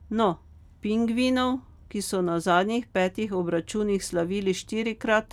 No, pingvinov, ki so na zadnjih petih obračunih slavili štirikrat